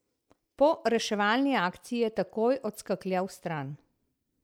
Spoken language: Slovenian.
Po reševalni akciji je takoj odskakljal stran.